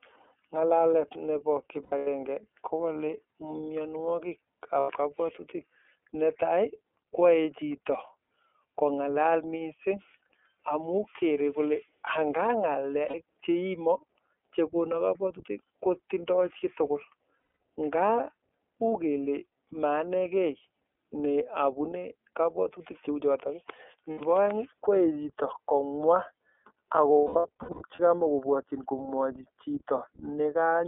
Ngalalet nebo kibakenge kowole mionwokikab kobwotutik netai koyoe chito kongalal misig amun kere kolee ang'a ngalek cheimo chekonon kowotutik ko tindo chitukul ng'a uu kelee maanekei neabune kobwotutik cheuchoton, nebo oeng koyoe chito komwa akobo tukuk chekamakobote komwochin chito nekanyo